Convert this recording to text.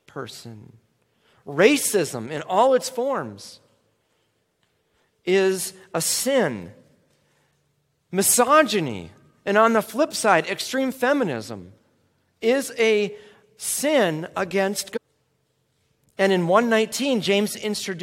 person racism in all its forms, is a sin. Misogyny, and on the flip side, extreme feminism, is a sin against And in 119, James